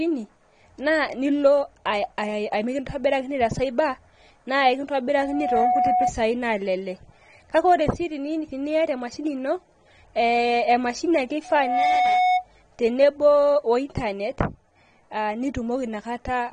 naa nilo aa mikintobirakini te cyber naa enkitobirakini too nkutik pisai naalelek. Kake ore sii tenaa iyata emashini ino, ee emashini ake eifaa niyata tenebo o internet. Aaa nitumoki ina kata